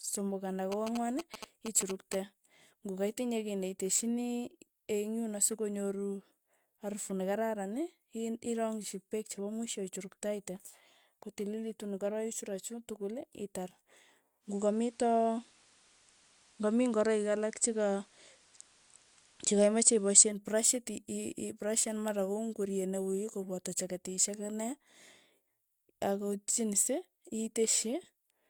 somok anan ko ang'wan, ichurukte, ng'okaitinye kei neiteshini eng' yuno sokonyor arufu nekararan in irongchi peek chepa mwisho ichuruktaite, kotililitu ngoroik chu rachu tukul, itar, ng'okamito ngamii ngoroik alak cheka chekaimache ipaishen prashit i- i- i- iprashan mara ko uu ngoriet ne uuy, kopata cheketishek, akine, akot chins iteshi,